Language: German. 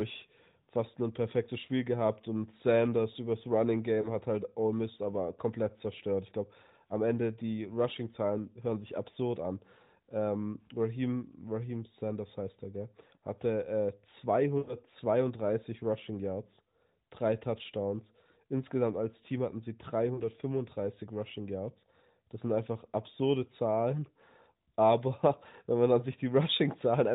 ich, fast ein perfektes Spiel gehabt und Sanders übers Running Game hat halt Ole Miss aber komplett zerstört. Ich glaube, am Ende die Rushing-Zahlen hören sich absurd an. Ähm, Raheem, Raheem Sanders heißt er, gell? Hatte äh, 232 Rushing Yards, drei Touchdowns. Insgesamt als Team hatten sie 335 Rushing Yards. Das sind einfach absurde Zahlen. Aber wenn man dann sich die Rushing-Zahlen